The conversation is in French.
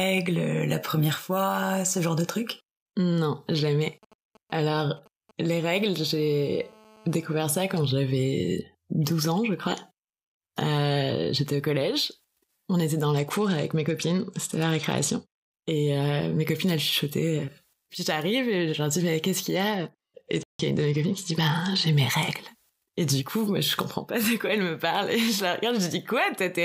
règles, la première fois, ce genre de truc Non, jamais. Alors, les règles, j'ai découvert ça quand j'avais 12 ans, je crois. Euh, j'étais au collège. On était dans la cour avec mes copines. C'était la récréation. Et euh, mes copines, elles chuchotaient. Euh, puis j'arrive et je leur dis, mais qu'est-ce qu'il y a Et donc, il y a une de mes copines qui dit, ben, j'ai mes règles. Et du coup, moi, je comprends pas de quoi elle me parle. Et je la regarde, je dis, quoi, t'as tes